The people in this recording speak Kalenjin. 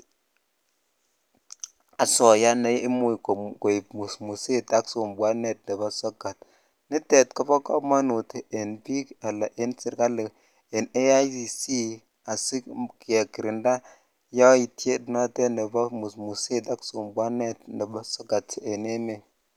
asoya neimuch koib musmuset ak sumbuanet nebo sokat, nitet kobokomonut en biik alaa en serikali en EACC asikekirinda yoiyet notet nebo musmuset ak sumbuanet nebo sokat en emet.